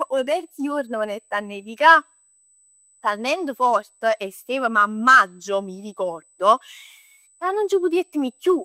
'O terz juorn venett a nevicà talmente fort e stevm a Maggio mi ricordo, ca nun c' putettm ji chiù.